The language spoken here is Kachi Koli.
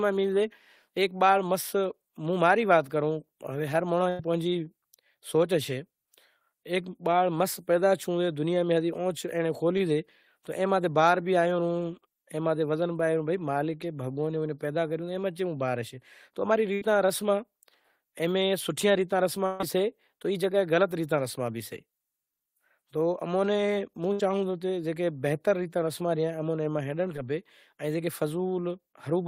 باڑاں ناں بھنڑائے۔